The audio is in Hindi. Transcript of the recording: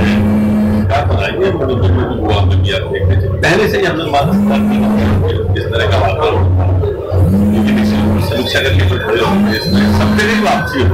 है क्या बनाइए हम लोग जो लोग में भी आप देखते थे पहले से ही हमने बात किस तरह का वातावरण होता क्योंकि समीक्षा करके जो खड़े होंगे इसमें सबके लिए वापसी